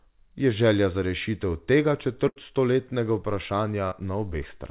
je želja za rešitev tega četrtstoletnega vprašanja na obeh